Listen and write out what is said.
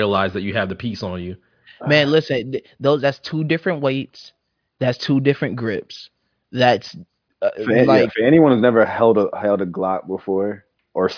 realize that you have the piece on you. Man, listen, th- those that's two different weights, that's two different grips. That's uh, for, like yeah, for anyone who's never held a held a Glock before or